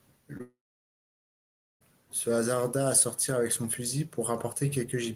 Louis se hasarda à sortir avec son fusil pour rapporter quelque